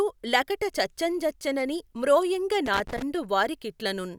లకట చచ్చెఁ జచ్చె నని మ్రోయఁగ నాతఁడు వారి కిట్లనున్.